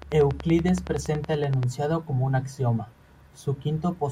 Euclides presenta el enunciado como un axioma: su quinto